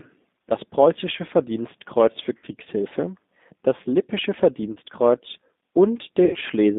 das preußische Verdienstkreuz für Kriegshilfe, das Lippische Verdienstkreuz und den schlesischen